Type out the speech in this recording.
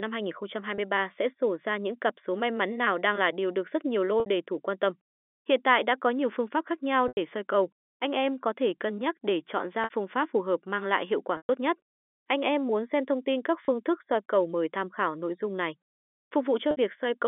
năm 2023 sẽ sổ ra những cặp số may mắn nào đang là điều được rất nhiều lô đề thủ quan tâm. Hiện tại đã có nhiều phương pháp khác nhau để soi cầu, anh em có thể cân nhắc để chọn ra phương pháp phù hợp mang lại hiệu quả tốt nhất. Anh em muốn xem thông tin các phương thức soi cầu mời tham khảo nội dung này. Phục vụ cho việc soi cầu